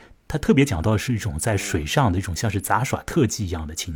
他特别讲到的是一种在水上的一种像是杂耍特技一样的情